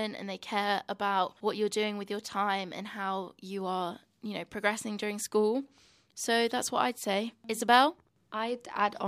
and they care about what you're doing with your time and how you are, you know, progressing during school. So that's what I'd say. Isobel? I'd add